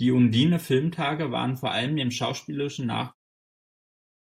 Die Undine-Filmtage waren vor allem dem schauspielerischen Nachwuchs im deutschen Sprachraum